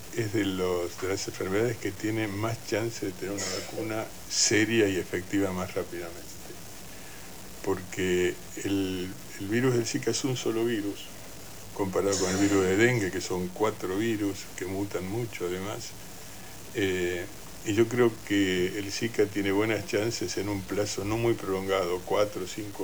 es de, de las enfermedades que tiene más chance de tener una vacuna seria y efectiva más rápidamente. Porque el, virus del Zika es un solo virus, comparado con el virus de dengue, que son cuatro virus que mutan mucho además. Eh, y yo creo que el Zika tiene buenas chances en un plazo no muy prolongado, cuatro o cinco